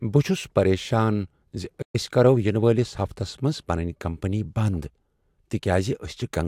بہٕ چُھس پرٮ۪شان زِ أسۍ کَرو ینہٕ وٲلِس ہفتس منٛز پنٕنۍ کمپنی بند تِکیازِ أسۍ چھ